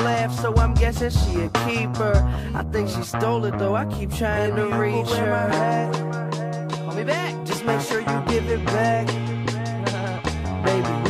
laugh, so I'm guessing she a keeper. I think she stole it though, I keep trying to reach her. wear My hat. Call me back, just make sure you give it back. Baby,